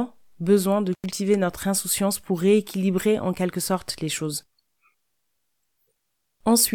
besoin de cultiver notre insouciance pour rééquilibrer en quelque sorte les choses. Ensuite,